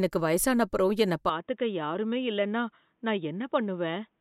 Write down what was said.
எனக்கு வயசானப்பறம், என்னைப் பார்த்துக்க யாருமே இல்லனா நான் என்ன பண்ணுவேன்?